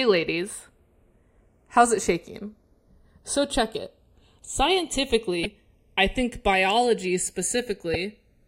ladies, how's it shaking? So check it. Scientifically, I think biology specifically,